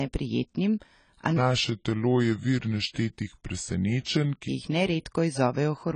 neprijetnim, a naše telo je vir neštetih presenečenj, ki jih neredko izzovejo